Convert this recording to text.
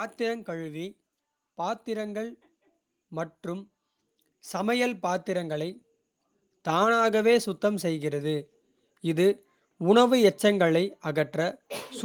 பாத்திரங்கழுவி பாத்திரங்கள் பாத்திரங்கள் மற்றும். சமையல் பாத்திரங்களை தானாகவே சுத்தம் செய்கிறது. இது உணவு எச்சங்களை அகற்ற